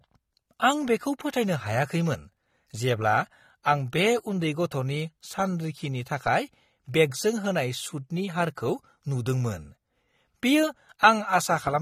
आं बेखौ फोथायनो हायाखैमोन जेब्ला आं बे उन्दै गथ'नि सानरिखिनि थाखाय बेंकजों होनाय सुदनि हारखौ नुदोंमोन। बेयो आं आसा